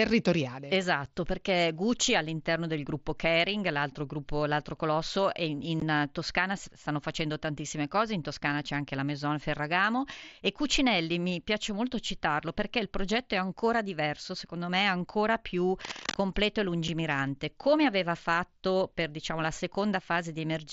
territoriale. Esatto, perché Gucci all'interno del gruppo Caring, l'altro gruppo, l'altro colosso, è in, in Toscana stanno facendo tantissime cose, in Toscana c'è anche la Maison Ferragamo e Cucinelli mi piace molto citarlo perché il progetto è ancora diverso, secondo me è ancora più completo e lungimirante. Come aveva fatto per diciamo, la seconda fase di